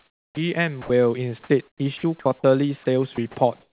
G M will instead issue quarterly sales reports